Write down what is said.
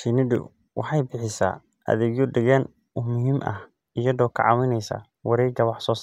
Shinnidu waxay bixisaa adeegyo deegaan oo muhiim ah iyadoo ka caawinaysa wareegga wax soo